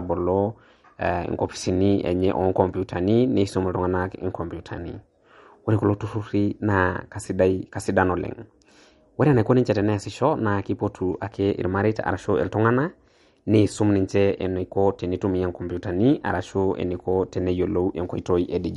ketabolo inkopisini enye oonkompyutani neisum iltung'ana inkopyutani, ore kulo tururi naa kaisidan oleng', ore eneiko ninye pee easisho naa keipotu ake iltung'ana neisum ninche eneiko pee eitumia inkopyutani arashu eneiko teneyiolou enkoitoi e